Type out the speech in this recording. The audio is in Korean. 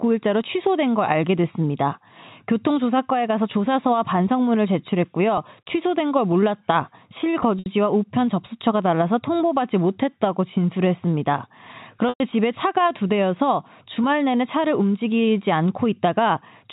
29일자로 취소된 걸 알게 됐습니다. 교통조사과에 가서 조사서와 반성문을 제출했고요. 취소된 걸 몰랐다. 실거주지와 우편 접수처가 달라서 통보받지 못했다고 진술했습니다. 그런데 집에 차가 두 대여서 주말 내내 차를 움직이지 않고 있다가